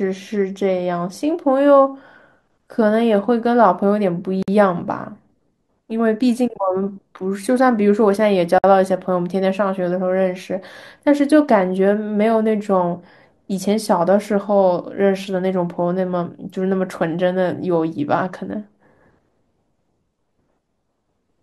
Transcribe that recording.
是这样。新朋友可能也会跟老朋友有点不一样吧，因为毕竟我们不是，就算比如说我现在也交到一些朋友，我们天天上学的时候认识，但是就感觉没有那种以前小的时候认识的那种朋友那么就是那么纯真的友谊吧，可能